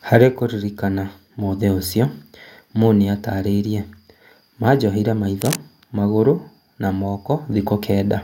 Harĩ kũririkana mũthĩ ũcio, Mo nĩatarĩirie, "Manjohire maitho, magũrũ na moko thikũ kenda.